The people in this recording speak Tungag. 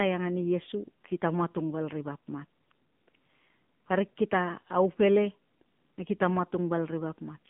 ang ani iesu, kita matung val ri vap mat, parik kita aupele kita matung val ri vap mat,